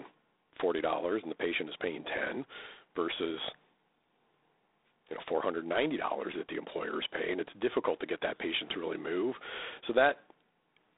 $40 and the patient is paying 10 versus you know $490 that the employer is paying, it's difficult to get that patient to really move. So that